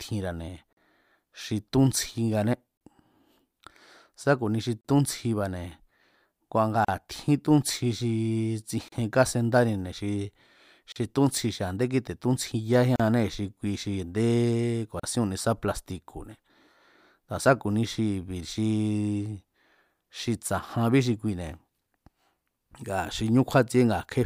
nítjinra̱ne̱ xi túntsjiané sá ku̱ni xi túntsjiba̱ne̱ tjín túntsji xi tsijien kásendánine̱ xi xi tsúntsji xi a̱ndé kíte̱ túntsji yájíannée̱ xi kui xi a̱nde ku̱a̱sín ku̱nisá plastiko̱ne̱ a̱ sá ku̱ni xi i̱bi̱ xi xi tsa̱janbí xi kuine̱ ngaa̱ xi ñú kjúatsieé ngaa̱ kjé